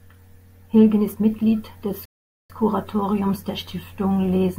Hilgen ist Mitglied des Kuratoriums der Stiftung Lesen.